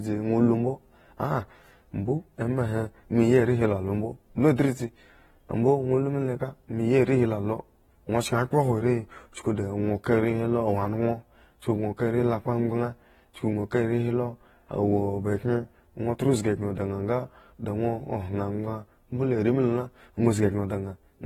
ŋwo lumbo ah mbo emahe meya are hi la lombo lu dridzi ambo ŋwo lu mile me yi are he la lo ŋwo shen kphro hwo are hi chuku da ŋwo ka are lo wo nuŋ ŋwo ka are lokpo angban gno ka are lo wo ba khre ŋwo tra zgi khre dinha nga di ŋwo hen angban mbole are mi lo la ŋwo zgi khre dinha